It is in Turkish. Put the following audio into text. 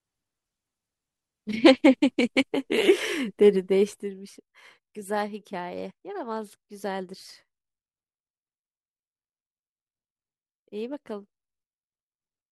Deri değiştirmiş. Güzel hikaye. Yaramazlık güzeldir. İyi bakalım.